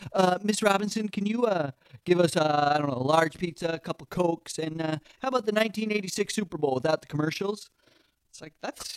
uh, Miss Robinson, can you uh, give us uh, I don't know, a large pizza, a couple cokes, and uh, how about the 1986 Super Bowl without the commercials? It's like that's